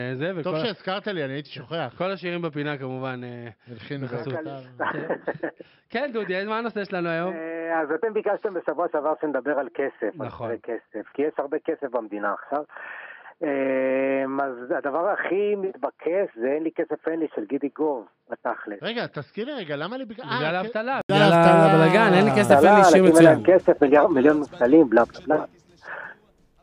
זה. וכל... טוב שהזכרת לי, אני הייתי שוכח. כל השירים בפינה כמובן. אה, הלחין בחסות. כן, דודי, מה הנושא שלנו היום? אז אתם ביקשתם בשבוע שעבר שנדבר על כסף. נכון. כי יש הרבה כסף במדינה עכשיו. אז הדבר הכי מתבקש זה אין לי כסף אין לי של גידי גוב, בתכלס. רגע, תזכיר לי רגע, למה לי... אה, כן, בגלל האבטלה, בגלל הבלאגן, אין לי כסף אין לי שיר מצוין. אין לי כסף, מיליון מובטלים, בלה בלה בלה.